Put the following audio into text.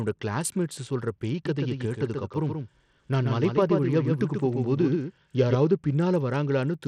என்னோட கிளாஸ்மேட்ஸ் சொல்ற பேய் கதைய கேட்டதுக்கு அப்புறம், நான் மலை பாதை வழியா வீட்டுக்குப் போகும்போது யாராவது பின்னால வராங்களானு